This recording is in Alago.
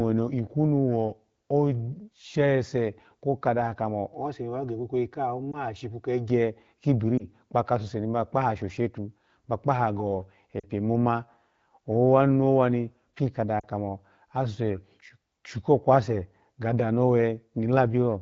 ikwunu shese kwo okadaha kamo ase ni wa kekwu ikweyi kuni okaha kamo oseni wangwaha shoshetu kibiri kpasuse ni ba klaaha shoshetu kibiri kpasuse ni ba kyaaha shoshetuni, ba paha gepye moma owowanu ni owa pini kaduha kamo asuse sho ko kwasu ga danu owemoma lo kweni labilo,